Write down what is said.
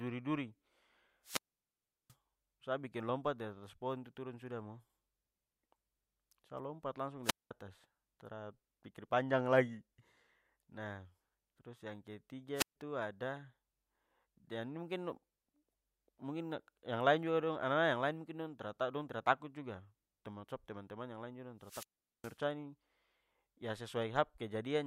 berduri-duri. sa bikin lompat dari atas pohon itu turun sudah mo! Sa lompat langsung atas. Tra pikir panjang lagi. nah, trus yang ketiga itu ada, yang lain juga dong anana yang lain mungkin dong tra tau dong tra takut- juga. Termasuk sa pu teman-teman yang lain juga dong sa ini ya sesuai sa pu kejadian